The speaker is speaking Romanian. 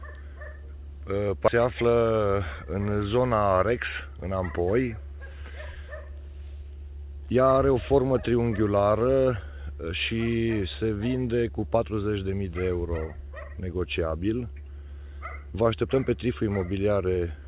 Uh, se află în zona Rex, în Ampoi. Ea are o formă triunghiulară uh, și se vinde cu 40.000 de euro negociabil. Vă așteptăm pe trifuimobiliare.ro